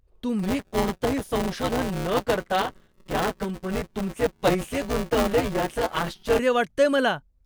तुम्ही कोणतंही संशोधन न करता त्या कंपनीत तुमचे पैसे गुंतवले याचं आश्चर्य वाटतंय मला.